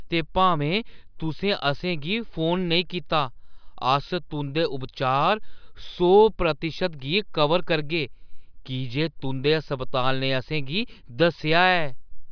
ते भामें तुसें असेंगी फोन नेईं कीता, अस तुंʼदे उपचार सौ प्रतिशत गी कवर करगे की जे तुंʼदे अस्पताल ने असें गी दस्सेआ ऐ।